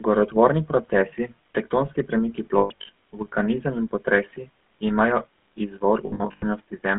Gorotvorni procesi, tektonski premiki plošč, vulkanizem in potresi imajo izvor v notranjosti